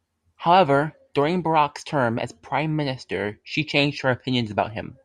However, during Barak's term as prime minister she changed her opinions about him.